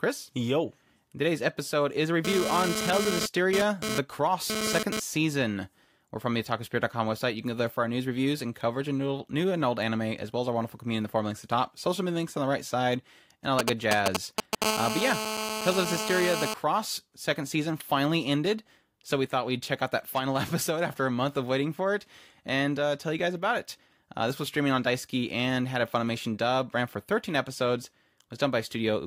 Chris. Yo. Today's episode is a review on Tales of Zestiria, The Cross, second season. We're from the OtakuSpirit.com website. You can go there for our news reviews and coverage of new, new and old anime, as well as our wonderful community in the forum links at the top, social media links on the right side, and all that good jazz. Uh, but yeah, Tales of Zestiria, The Cross, second season finally ended. So we thought we'd check out that final episode after a month of waiting for it and uh, tell you guys about it. Uh, this was streaming on Daisuki and had a Funimation dub, ran for 13 episodes, was done by Studio